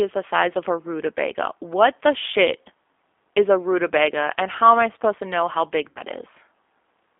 is the size of a rutabaga. What the shit is a rutabaga, and how am I supposed to know how big that is?